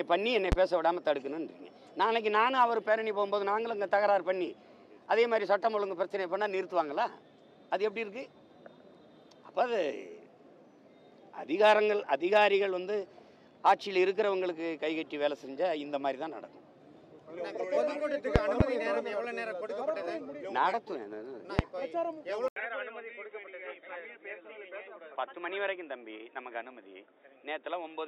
பண்ணி என்னை பேச விடாமல் தடுக்கணுன்றீங்க நாளைக்கு நானும் அவர் பேரணி போகும்போது நாங்களும் இங்கே தகராறு பண்ணி அதே மாதிரி சட்டம் ஒழுங்கு பிரச்சனை பண்ணால் நிறுத்துவாங்களா அது எப்படி இருக்குது அப்போ அது அதிகாரங்கள் அதிகாரிகள் வந்து ஆட்சியில் இருக்கிறவங்களுக்கு கைகட்டி வேலை செஞ்சால் இந்த மாதிரி தான் நடக்கும் பத்து மணி வரைக்கும் தம்பி நமக்கு அனுமதி நேற்றுலாம் ஒன்பது